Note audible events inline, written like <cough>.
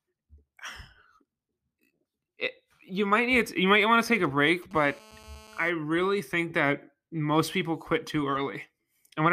<sighs> it, you might need to, you might want to take a break. But I really think that most people quit too early. And what